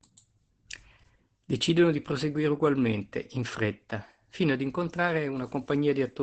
Decidono di proseguire ugualmente, in fretta, fino ad incontrare una compagnia di attori